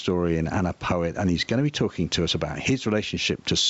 historian and a poet, and he's going to be talking to us about his relationship to